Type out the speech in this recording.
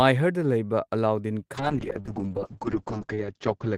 ꯃꯥꯏꯍꯥꯔꯗ ꯂꯩꯕ ꯑꯂꯥꯎꯗꯤꯟ ꯈꯥꯟꯒꯤ ꯑꯗꯨꯒꯨꯝꯕ ꯒꯨꯔꯨꯀꯨꯜ ꯀꯌꯥ ꯆꯥꯎꯈꯠꯂꯛꯈꯤ꯫